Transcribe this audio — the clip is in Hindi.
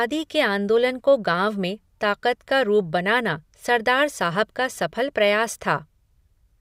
के आंदोलन को गाँव में ताक़त का रूप बनाना सरदार साहब का सफल प्रयास था।